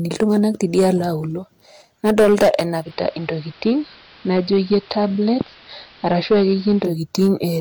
iltung'ana tidialo aulo. Nadolita enapita intokitin naijo ke tablets arashu intokitin ee